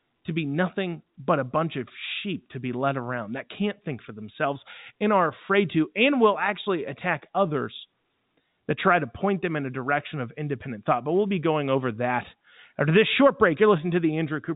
to be nothing but a bunch of sheep to be led around that can't think for themselves and are afraid to and will actually attack others that try to point them in a direction of independent thought. But we'll be going over that after this short break. You're listening to the Andrew